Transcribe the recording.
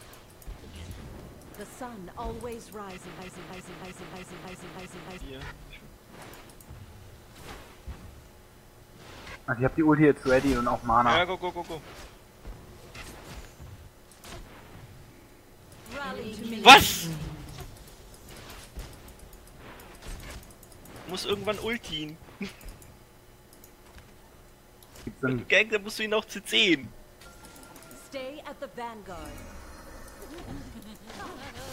The sun always rises. 4. Also ich hab die Ulti jetzt ready und auch Mana. Ja, go, go, go, go. Was? Muss irgendwann ultien. gibt's dann. Gang, dann musst du ihn auch CC'en. Stay at the Vanguard.